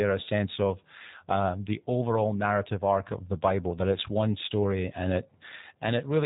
there a sense of uh, the overall narrative arc of the Bible. That it's one story, and it and it really